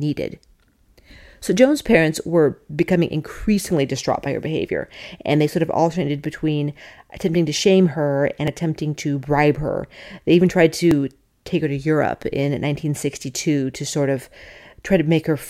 needed. So Joan's parents were becoming increasingly distraught by her behavior, and they sort of alternated between attempting to shame her and attempting to bribe her. They even tried to take her to Europe in 1962 to sort of try to make her